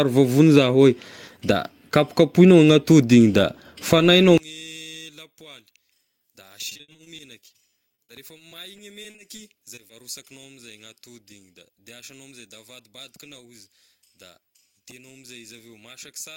vavony zao eh, da kapokapohignao gn'atody igny, da fagnainao ny lapoaly, da asiagnao menaky da rehefa may igny menaky zay vao arosakignao amizay ny atody igny, da daisagnao amizay da avadibadikagnao izy da hitegnao amizay izy avy eo masaka sara da